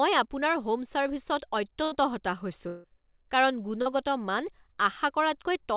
মই আপোনাৰ হোম ছাৰ্ভিছত অত্যন্ত হতাশ হৈছো কাৰণ গুণগত মান আশা কৰাতকৈ